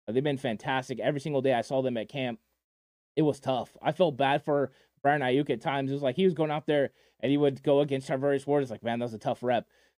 Uh, they've been fantastic. Every single day I saw them at camp, it was tough. I felt bad for Brian Aiyuk at times. It was like he was going out there and he would go against Charvarius Ward. It's like, man, that was a tough rep.